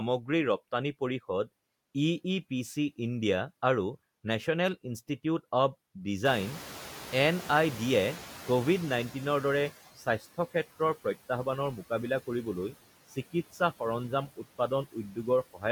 সামগ্ৰী ৰপ্তানি পৰিষদ ইইপিচি ইণ্ডিয়া আৰু নেশ্যনেল ইন্সটিটিউট অৱ ডিজাইন এনআইডিয়ে কভিড ১৯ ৰ দৰে স্বাস্থ্যক্ষেত্ৰৰ প্ৰত্যাহ্বানৰ মোকাবিলা কৰিবলৈ চিকিৎসা সৰঞ্জাম উৎপাদন উদ্যোগৰ